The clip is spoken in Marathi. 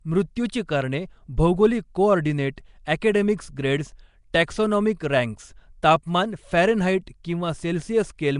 मृत्यूची कारणे भौगोलिक coordinate academics grades taxonomic ranks तापमान फॅरनहाईट किंवा सेल्सिअस